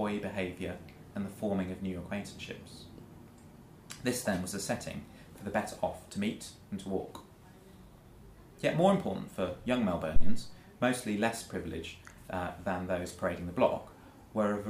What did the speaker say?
coy behaviour, and the forming of new acquaintanceships. This then was a setting for the better off to meet and to walk. Yet more important for young Melburnians, mostly less privileged, uh, than those parading the block, were a